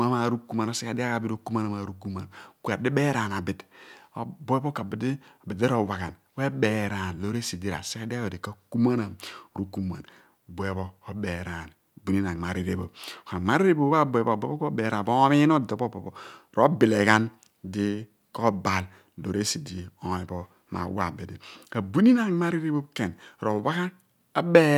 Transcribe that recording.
amaar rukumuan, osigh adighaagh anidi okumuanam aru kuman adibeeraan abidi ro wa ghan nyopo ka sighe bo dighaagh odi ku akumuanaam bo awe di ro kumuan ghan rukumuan obeeraan buniin anmariir ephoph. abuniin abuen pho abuen pho ku obeeraan bo ku omiin oda pho opo pho ro/bile ghan di ko/ bal loor esi di oony pho m'awa bidi abuniiṅ anmariir ephoph pho ken ro wa ghan